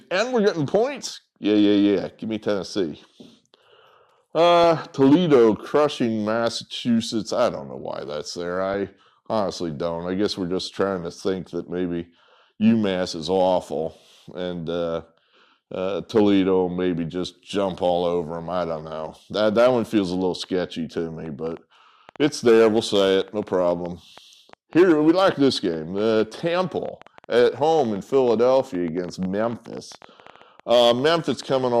and we're getting points. Yeah, yeah, yeah. Give me Tennessee. Uh, Toledo crushing Massachusetts. I don't know why that's there. I honestly don't. I guess we're just trying to think that maybe UMass is awful and uh, uh, Toledo maybe just jump all over them. I don't know. That that one feels a little sketchy to me, but it's there. We'll say it. No problem. Here we like this game. Uh, Temple at home in Philadelphia against Memphis. Uh, Memphis coming